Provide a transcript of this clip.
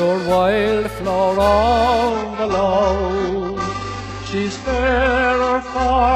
Your wild flower of the Laune She's fairer far